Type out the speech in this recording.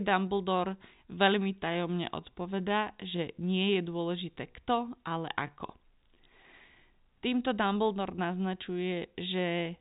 Dumbledore veľmi tajomne odpovedá, že nie je dôležité kto, ale ako. Týmto Dumbledore naznačuje, že